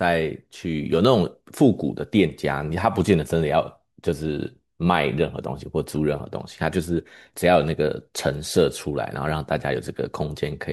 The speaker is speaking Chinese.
再去有那种复古的店家，你他不见得真的要就是卖任何东西或租任何东西，他就是只要有那个陈设出来，然后让大家有这个空间可